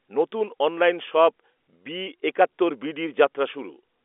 নতুন online shop B একাত্তর বিডির যাত্রা শুরু।